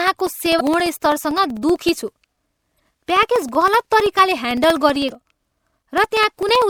को सेवाको गुणस्तरसँग दुःखी छु। प्याकेज गलत तरिकाले ह्यान्डल गरिएको र त्यहाँ कुनै